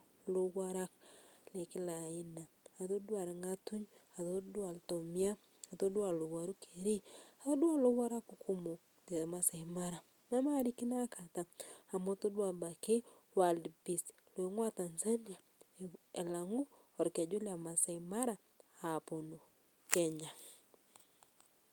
lowarak Le Kila aina katodua lng'atung' katodua ltomia, katodua lowaruu kerii atodua lowarak kumok te Masai mara namarikino aikata amu atodua abaki wild beast loing'ua Tanzania elang'u elkejuu lemasai maraa aponuu Kenya.